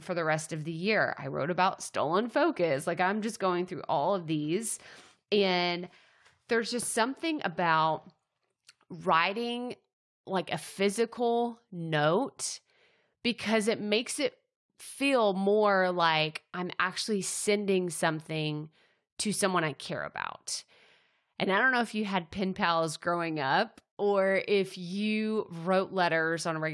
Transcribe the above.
for the rest of the year. I wrote about stolen focus. Like I'm just going through all of these. And there's just something about writing like a physical note because it makes it feel more like I'm actually sending something to someone I care about. And I don't know if you had pen pals growing up or if you wrote letters on a